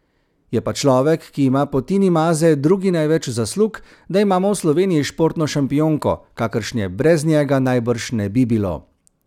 Je pa človek, ki ima po Tini Maze drugi največ zaslug, da imamo v Sloveniji športno šampionko, kakršne brez njega najbrž ne bi bilo.